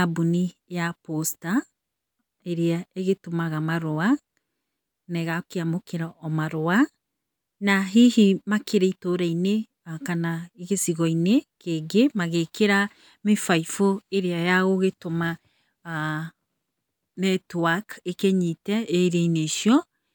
kambuni ya Posta ĩrĩa ĩgĩtũmaga marũa na ĩgakĩamũkĩra marũa na hihi makĩrĩ itũũra -inĩ kana gĩcigo inĩ kĩngĩ magĩkĩra mĩbaibũ ĩrĩa ya gũgĩtũma ah netiwaki ĩkĩnyite ĩria inĩ icio